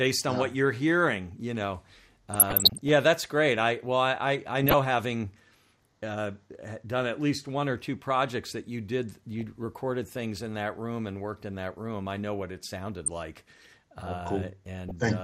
based on what you're hearing. You know, um, yeah, that's great. I well, I I know having uh, done at least one or two projects that you did, you recorded things in that room and worked in that room. I know what it sounded like. Uh, oh, cool. Uh, and uh,